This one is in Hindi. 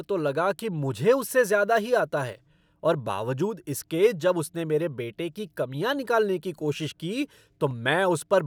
तो लगा कि मुझे उससे ज़्यादा ही आता है और बावजूद इसके जब उसने मेरे बेटे की कमियां निकालने की कोशिश की, तो मैं तो उस पर